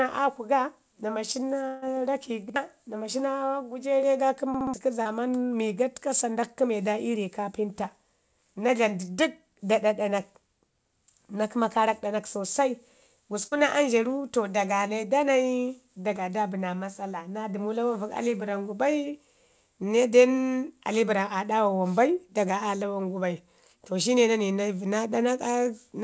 naa aku gu, na mashi na raki ga, na mashina gwajere ga kə mbasu kə zaaman mi gat kasa nda kkəme da ii ri kapənta, na dlamu dək da ɗa ɗanak. Na kəma karak ɗanak sosai. Gusku naa anzharu to da ganai da nai da ga da bi naa matsala, na dəmu lawan vək alibərram gu bai, na den alibərran aa ɗawa wam bai, da ga aa lawan gu bai. To shina na nai na